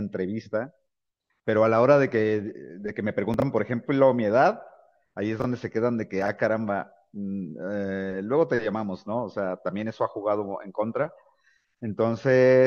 entrevista, pero a la hora de que, de que me preguntan, por ejemplo, mi edad, ahí es donde se quedan de que, ah, caramba, mm, eh, luego te llamamos, ¿no? O sea, también eso ha jugado en contra. Entonces,